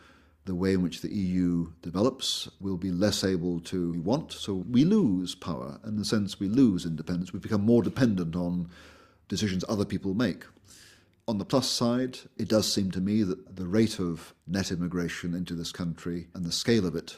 the way in which the EU develops. We'll be less able to we want. So we lose power. In the sense, we lose independence. We become more dependent on decisions other people make. On the plus side, it does seem to me that the rate of net immigration into this country and the scale of it